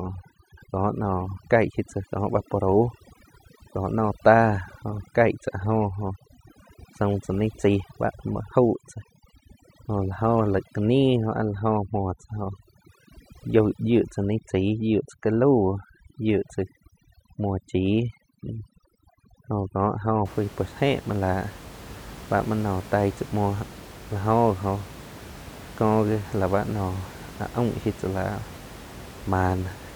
ko noh caig tzá kó bá puó raú kó nóh táh caig tzá ah jó suam tzá nih tsai báh muoh jau tzá jóh la jó laig ka nih ah la joh muoh tzá jó yiuh tzá nih tsaí, yiuh tzá ka lau, yiuh tzá muo chíh jo ko áh jo pues jé muo láh báh muo nuom tai tza muo. La jóh gí oh kó jhí la bá nó áh aum shiu tzá lá máh ná